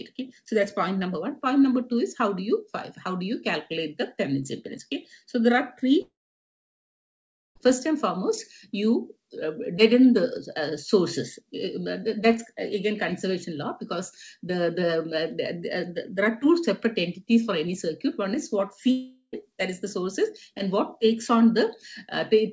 Okay. So that's point number 1. Point number 2 is how do you, five, how do you calculate the Thevenin's impedance? Okay. So there are three First and foremost, you deaden the uh, sources. Uh, uh, that's again conservation law because the, the, the, the there are two separate entities for any circuit. One is what feeds it, that is the sources, and what takes on the uh,